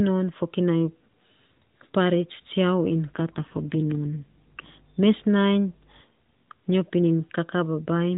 non fokinai parits tsiau iny kat fo binun, mes nainy nyo pining kakaa babainy